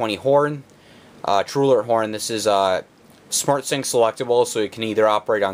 horn. Uh, True Alert horn, this is uh, Smart Sync selectable, so it can either operate on